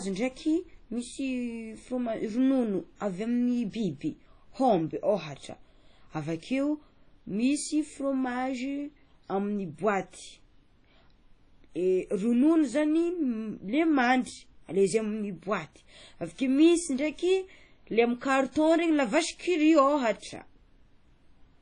ndraiky misy fromaz- ronono avy amin'ny biby hômby ôhatra avakeo misy fromage amin'ny boaty, ronono zany le mandry le izy amy boaty, misy ndraiky le amy carton regny la vache qui rit ôhatra.